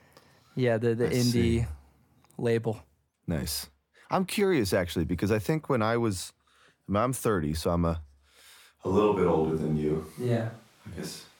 yeah, the the indie. See label. Nice. I'm curious actually because I think when I was, I am 30, so I'm a, a little bit older than you. Yeah. I guess,